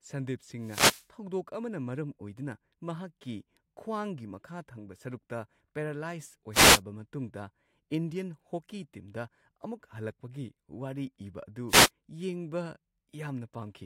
ꯁꯟꯗꯤꯞ ꯁꯤꯡꯍꯅ ꯊꯧꯗꯣꯛ ꯑꯃꯅ ꯃꯔꯝ ꯑꯣꯏꯗꯨꯅ ꯃꯍꯥꯛꯀꯤ ꯈ꯭ꯋꯥꯡꯒꯤ ꯃꯈꯥ ꯊꯪꯕ ꯁꯔꯨꯛꯇ ꯄꯦꯔꯂꯥꯏꯖ ꯑꯣꯏꯍꯜꯂꯕ ꯃꯇꯨꯡꯗ ꯏꯟꯗꯤꯌꯟ ꯍꯣꯀꯤ ꯇꯤꯝꯗ ꯑꯃꯨꯛ ꯍꯜꯂꯛꯄꯒꯤ ꯋꯥꯔꯤ ꯏꯕ ꯑꯗꯨ ꯌꯦꯡꯕ ꯌꯥꯝꯅ ꯄꯥꯝꯈꯤ